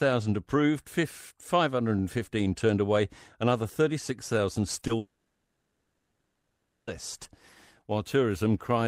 approved, 515 turned away, another 36,000 still processed while tourism cries